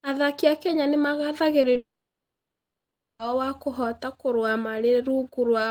Athaki a Kenya nĩ magathĩrĩirio wao wa kũhota kũrũa marĩ rungu rwa